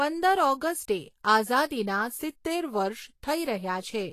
પદંર ઓગસ્ટે આઝાદીના સિત્તેર વર્ષ થઈ રહ્યા છે.